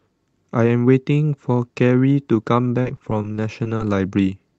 I am waiting for Kerry to come back from National Library